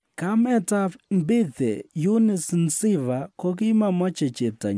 Kametab Mbithe, EuniceNziva, kogimomoche cheptanyin